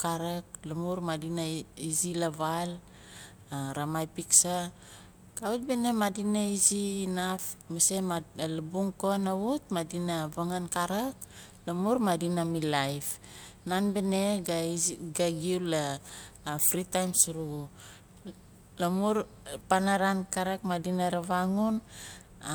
karik maar madina izi la vaal tamai piksa kawit bene madina izi kanaf mase ka labung kana wut madina vangan karik lamur madina milaif nan bene ga izi giu la free time surugu. Lamur panaran karik madina ravangon